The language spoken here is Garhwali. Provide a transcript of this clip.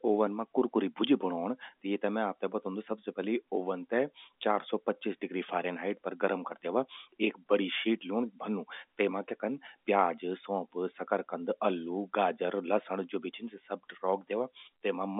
ओवन मां कुरकुरी भुज्जि बणौंण, त येते मैं आपते बतौंदू। सबसे पलि ओवन ते चार सौ पच्चीस डिग्री फारेनहाइट पर गरम करि द्यवा। एक बड़ि शीट ल्यूण भन्नू। तेमा क्या कन प्याज, सौंफ, शकरकंद, अल्लु, गाजर, लसण ज्वो भी छिन स्वो सब रौख द्यवा। तेमा